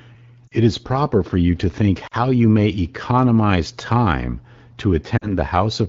It is proper for you to think how you may economize time to attend the house of